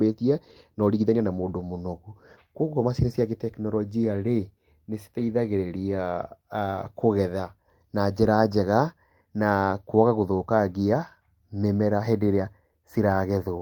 ekwambĩtie na ũringĩthanie na mũndũ mũnogu. Kwoguo macini cia gĩ- tekinoronjia niciteithagĩrĩria kũgetha na njĩra njega, na kwaga gũthũkangia mĩmera hĩndĩ ĩrĩa ciragethwo.